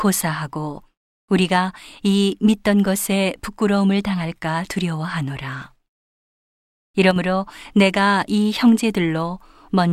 고사하고 우리가 이 믿던 것에 부끄러움을 당할까 두려워하노라. 이러므로 내가 이 형제들로